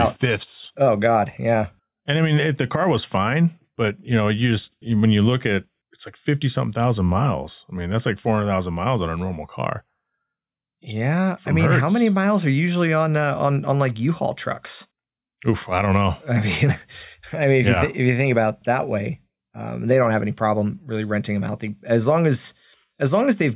out. fifths. Oh God, yeah. And I mean, the car was fine, but you know, you just when you look at it's like fifty something thousand miles. I mean, that's like four hundred thousand miles on a normal car. Yeah, I mean, Hertz. how many miles are usually on uh, on on like U-Haul trucks? Oof, I don't know. I mean, I mean, if, yeah. you, th- if you think about that way, um, they don't have any problem really renting them out. They, as long as as long as they've